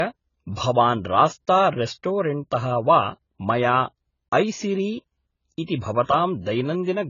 भवान् रास्ता रेस्टोरेण्ट्तः वा मया ऐसिरी इति भवतां दैनन्दिनग्राहिका